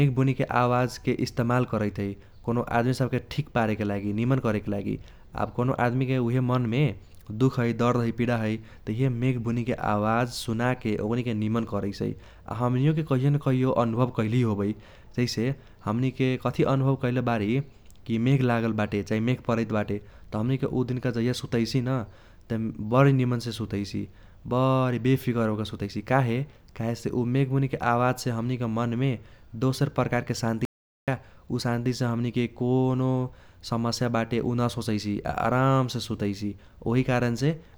मेघबुनीके आवाजके इस्तमाल करैत है, कौनो आदमी सबके ठीक पारेके लागि निमन करेके लागि । आब कौनो आदमीके उइहे मनमे दुख है दर्द है पीडा है त इहे मेघबुनीके आवाज सुनाके ओक्नी निमन करैसै । आ हमणियोके कहियो न कहियो अनुभव कैलिही होबै जैसे हमनीके कथी अनुभव बारी कि मेघ लागल बाटे चाही मेघ परैत बाटे त हमनीके उ दिनका जाहिया सुतैसि न त बरी निमनसे सुतैसि, बरी बेफिकर होके सुतैसि काहे काहेसे उ मेघबुनीके आवाजसे हमनीके मनमे दोसर प्रकारके सान्ती का । उ सान्तीसे हमनीके कौनो समस्या बाटे उ न सोचैसि, आ आरामसे सुतैसि । ओहि कारणसे